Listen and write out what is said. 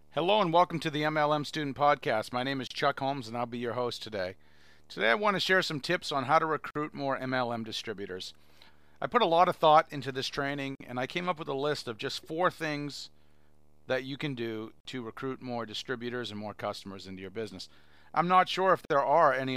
Hello and welcome to the MLM Student Podcast. My name is Chuck Holmes and I'll be your host today. Today I want to share some tips on how to recruit more MLM distributors. I put a lot of thought into this training and I came up with a list of just four things that you can do to recruit more distributors and more customers into your business. I'm not sure if there are any